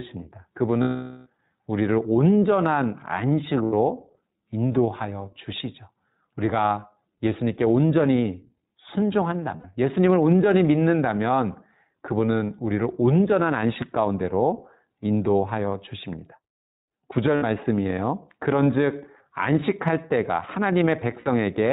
다르십니다. 그분은 우리를 온전한 안식으로 인도하여 주시죠. 우리가 예수님께 온전히 순종한다면, 예수님을 온전히 믿는다면 그분은 우리를 온전한 안식 가운데로 인도하여 주십니다. 구절 말씀이에요. 그런즉 안식할 때가 하나님의 백성에게